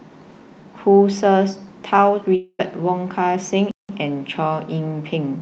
Hu Tsu Tau Richard Wong Kan Seng and Chow Yian Ping